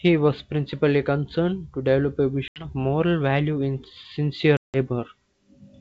He was principally concerned to develop a vision of moral value in sincere labour.